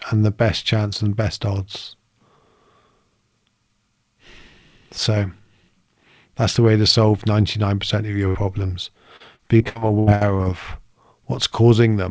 and the best chance and best odds. So that's the way to solve 99% of your problems. Become aware of what's causing them,